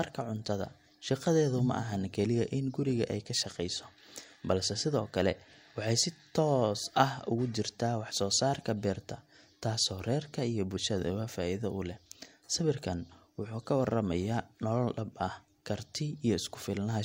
cuntada. Shaqadeedu ma ahan kaliya in guriga ay ka shaqeyso, balse sidoo kale waxay si toos ah ugu jirtaa wax soo saarka beerta, taasoo reerka iyo bulshadaba faa’iido u leh. Sawirkan wuxuu ka warramayaa nolol dhab ah, karti iyo isku-filnaansho,